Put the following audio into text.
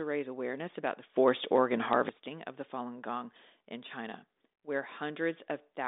raise awareness about the forced organ harvesting of the Falun Gong in China, where hundreds of